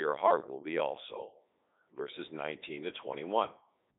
your heart will be also. Verses 19 to 21.